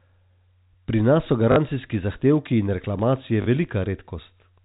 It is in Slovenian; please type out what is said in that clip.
Pri nas so garancijski zahtevki in reklamacije velika redkost.